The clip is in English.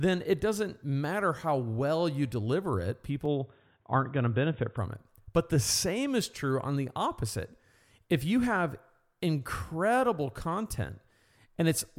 then it doesn't matter how well you deliver it, people aren't going to benefit from it. But the same is true on the opposite. If you have incredible content and it's